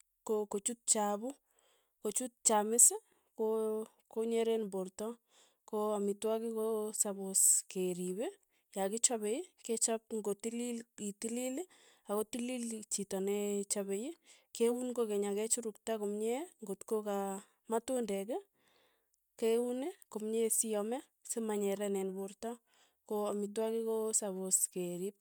ko- ko- kochut chapu kochut chams ko konyereen porto, ko amitwogik ko sapos keriip, yakichope kechop ng'o tilil itilil ako tilil chito ne chopei, keun kokeny akechurukta komye ngokto ka matundek, keun komie siyame simanyerenen porto, ko amitwogik ko sapos ke rip